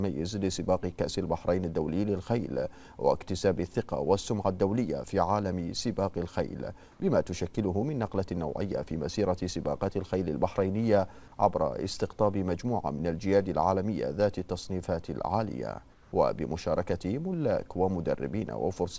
المتميز لسباق كأس البحرين الدولي للخيل واكتساب الثقة والسمعة الدولية في عالم سباق الخيل بما تشكله من نقلة نوعية في مسيرة سباقات الخيل البحرينية عبر استقطاب مجموعة من الجياد العالمية ذات التصنيفات العالية وبمشاركة ملاك ومدربين وفرسان